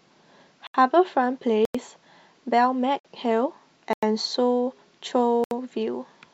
HarbourFront Place Balmeg Hill and Soo Chow View